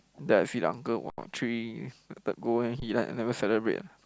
then I see the uncle !wah! three third goal then he like never ah